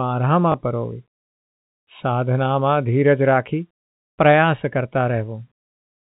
મારામાં પરોવી સાધનામાં ધીરજ રાખી પ્રયાસ કરતા રહેવો